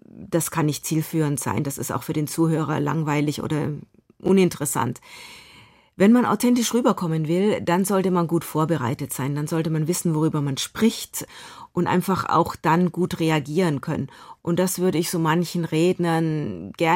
das kann nicht zielführend sein. Das ist auch für den Zuhörer langweilig oder uninteressant. Wenn man authentisch rüberkommen will, dann sollte man gut vorbereitet sein, dann sollte man wissen, worüber man spricht und einfach auch dann gut reagieren können. Und das würde ich so manchen Rednern gerne